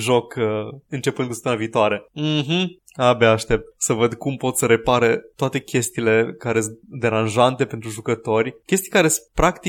joc uh, începând cu săptămâna viitoare. Mm-hmm. Abia aștept să văd cum pot să repare toate chestiile care sunt deranjante pentru jucători. Chestii care sunt practic